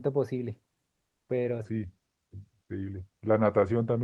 posible, pero sí, increíble. La natación también